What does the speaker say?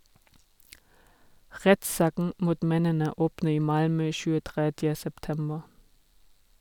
Rettssaken mot mennene åpner i Malmö 23. september.